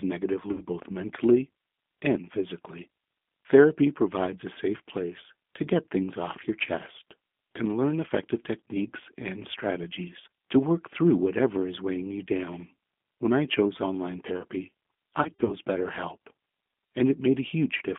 negatively both mentally and physically. Therapy provides a safe place to get things off your chest and learn effective techniques and strategies to work through whatever is weighing you down. When I chose online therapy, I chose BetterHelp and it made a huge